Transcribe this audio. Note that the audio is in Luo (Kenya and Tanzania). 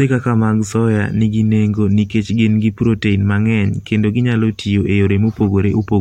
kaka mag soya nigi nengo nikech gin gi protein mang'eny kendo ginyalo tiyo gi yore mopogore